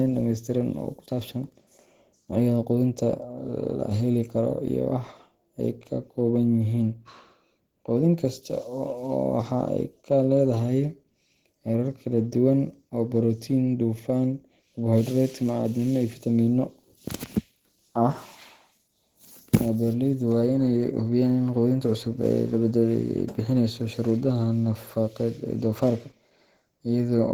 dhameystiran oo ku saabsan noocyada quudinta la heli karo, iyo waxa ay ka kooban yihiin. Quudin kasta waxa ay leedahay heerar kala duwan oo borotiin, dufan, karbohaydrayt, macdano iyo fiitamiinno ah. Beeraleydu waa inay hubiyaan in quudinta cusub ee la beddelay ay buuxinayso shuruudaha nafaqeed ee doofarka, iyada